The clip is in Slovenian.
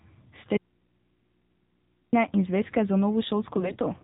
Ste in zvezke za novo šolsko leto?